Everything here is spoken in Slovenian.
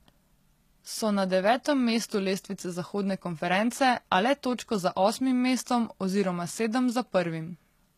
So na devetem mestu lestvice zahodne konference, a le točko za osmim mestom oziroma sedem za prvim.